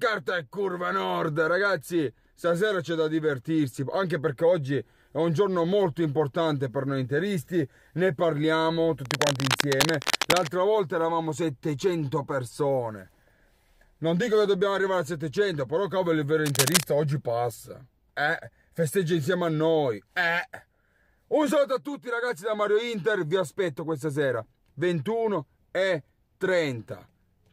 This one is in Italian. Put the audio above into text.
Carta e Curva Nord ragazzi Stasera c'è da divertirsi anche perché oggi è un giorno molto importante per noi interisti Ne parliamo tutti quanti insieme L'altra volta eravamo 700 persone non dico che dobbiamo arrivare a 700, però cavolo il vero interista oggi passa. Eh, festeggia insieme a noi. Eh. Un saluto a tutti ragazzi da Mario Inter, vi aspetto questa sera 21 e 30.